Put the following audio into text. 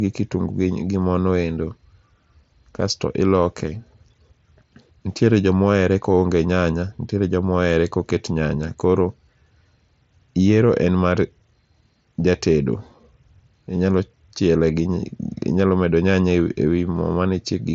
gi kitungu gi morno eko kaeto iloke. Nitie joma ohere ka oonge nyanya, nitiere joma ohere koket nyanya koro yiero en mar jatedo. Inyalo medo nyanya ewi mo mane chiek gi